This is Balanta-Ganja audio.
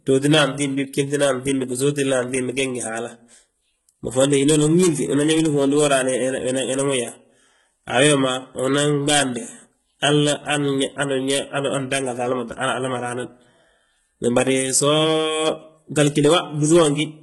btootina antimbi, ginŧina antimbi, msóotina antimbi, ge gi ngi Haala. Mbon fondi hinooni ungiŧi unan yaa wili unhondi we raani nan wi yaa, a wee ma unan ɓande, halla hanu udan gaŧa hala ma raa nan. Iyoo, bari so galigile blúŧi ma gí,